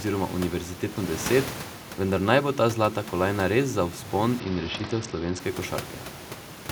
oziroma univerzitetno deset, vendar naj bo ta zlata kolajna res za vzpon in rešitev slovenske košarke.